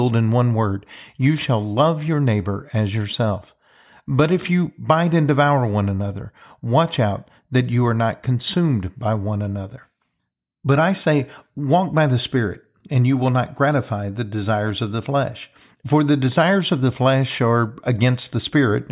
in one word you shall love your neighbor as yourself. But if you bite and devour one another, watch out that you are not consumed by one another. But I say, walk by the Spirit, and you will not gratify the desires of the flesh. For the desires of the flesh are against the Spirit,